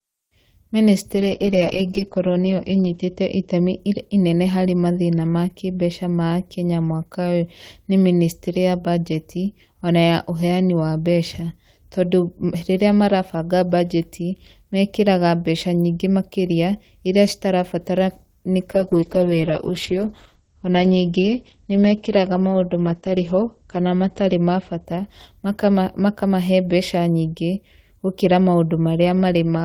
Mĩnĩstrĩ ĩrĩa ĩngĩkorwo nĩyo ĩnyitĩte itemi inene harĩ mathĩna ma kĩmbeca, ma kinya mwaka ũyũ, nĩ mĩnĩstrĩ ya banjeti, ona ya ũheani wa mbeca, tondũ rĩrĩa marabanga banjeti, mekĩraga mbeca nyingĩ makĩria, iria citarabataranĩka gwĩka wĩra ũcio. O na ningĩ, nĩ mekĩraga maũndũ matarĩ ho, kana matarĩ ma bata, makama makamahe mbeca nyingĩ, gũkĩra maũndũ marĩa marĩ ma